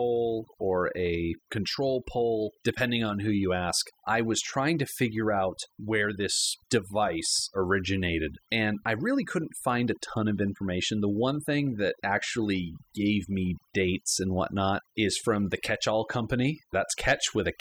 pole or a control pole, depending on who you ask. I was trying to figure out where this device originated, and I really couldn't find a ton of information. The one thing that actually gave me dates and whatnot is from the Ketch All Company. That's Ketch with a